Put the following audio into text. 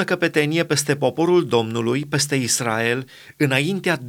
căpetenie peste poporul Domnului, peste Israel, înaintea